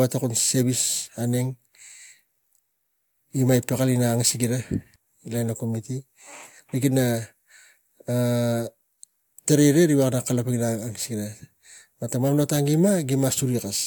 veko tokon sevis aneng ima pakal ina ima ira rik i na tarai ra ri veko kalapang tara malang tara e wo matana ot auneng gima suri kos